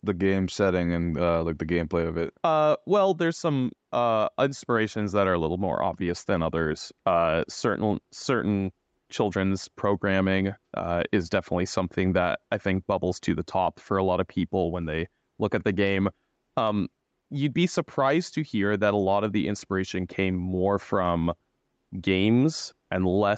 the game setting and uh, like the gameplay of it? Uh, well, there's some uh, inspirations that are a little more obvious than others. Uh, certain certain children's programming uh, is definitely something that I think bubbles to the top for a lot of people when they look at the game. Um, you'd be surprised to hear that a lot of the inspiration came more from games and less